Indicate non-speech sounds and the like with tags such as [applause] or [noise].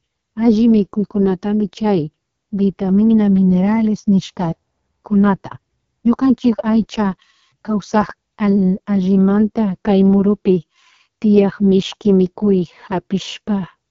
alli mikuykuntami charin vitamina, minerales nishkakunata ñukanchik aycha kawasak [hesitation] allimanta kay murupi tiak mishki mikuy japishpa